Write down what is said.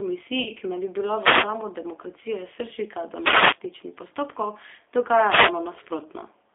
komisiji, ki naj bi bila v hramu demokracije srčika demokratičnih postopkov, dogaja ravno nasprotno.